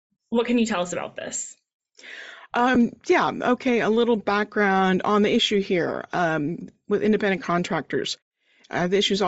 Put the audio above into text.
what can you tell us about this? Um, yeah, okay, a little background on the issue here um, with independent contractors. Uh, the issue is